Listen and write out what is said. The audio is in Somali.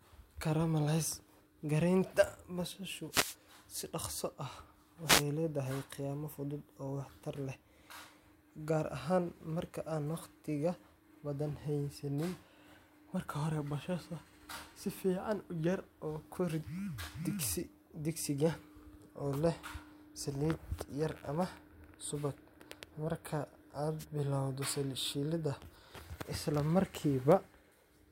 Caramelise-gareynta basasha si dhaqso ah waxay leedahay khiyaamo fudud oo waxtar leh, gaar ahaan marka aan waqtiga badan haysanin. Marka hore, basasha si fiican u jar oo ku rid digsiga oo leh saliid yar ama subag. Marka aad bilowdo shiilidda, isla markiiba